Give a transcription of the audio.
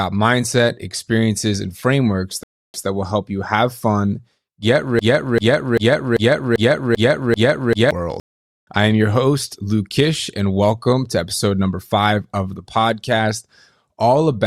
mindset, experiences, and frameworks that will help you have fun, get rich, world. I am your host, Luke Kish, and welcome to episode number five of the podcast, all